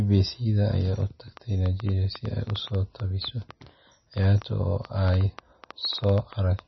BBC-da ayaa u tagtay Nigeria si ay u soo tabiso ciyaarta oo ay soo aragto